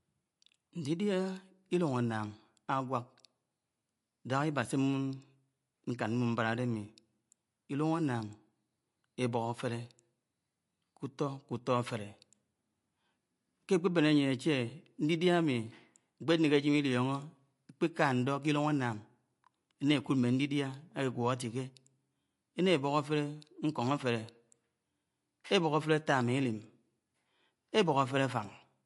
. Ńdidiá llúng ańnańg áwaḱ, Iḋah Iḃah śe ḿmo nĺikán nḃad àdemi, lĺung ańnańg, ebok afele, kuto kuto afele kékpebene aȳén áché, Ńdidiá aḿi eǩpeneke ejem ilioño, ékpéka ńdó ke llúng ańnańg, eńakúd ḿmé ńlidía égwé eṫiké, éna ébok àfeĺe ńkoń áfele, ébok afele atama llim, ebok áfélé áfang